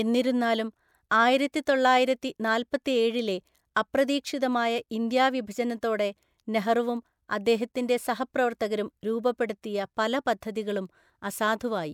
എന്നിരുന്നാലും, ആയിരത്തിതൊള്ളായിരത്തിനാല്‍പത്തേഴിലെ അപ്രതീക്ഷിതമായ ഇന്ത്യാ വിഭജനത്തോടെ നെഹ്‌റുവും അദ്ദേഹത്തിന്റെ സഹപ്രവർത്തകരും രൂപപ്പെടുത്തിയ പല പദ്ധതികളും അസാധുവായി.